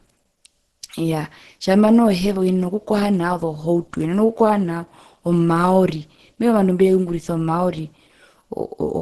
iyaa tjambo noho heva uyenena okukoha nao zohauto oenene okukoha nao maori mehee ovandu mbeungurisa omaori